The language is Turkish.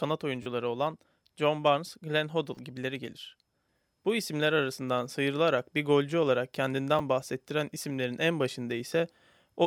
kanat oyuncuları olan John Barnes, Glenn Hoddle gibileri gelir. Bu isimler arasından sıyrılarak bir golcü olarak kendinden bahsettiren isimlerin en başında ise o